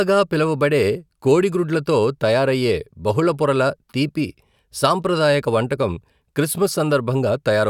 పిలవబడే కోడిగ్రుడ్లతో తయారయ్యే బహుళ పొరల తీపి సాంప్రదాయక వంటకం క్రిస్మస్ సందర్భంగా